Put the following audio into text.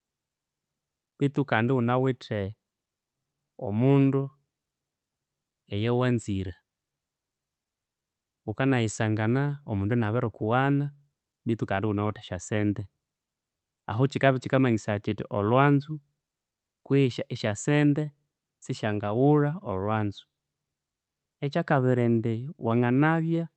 betu kandi ighunawithe omundu eyawanzire, ghukanayisangana omundu inabirikughana betu kandi ighunawithe esyasente. Ahu kyikabya ikyikamanyisaya kyithi olhwanzu kwihi esyasente sisyangaghulha olhwanzu. Ekyakabiri indi wanganabya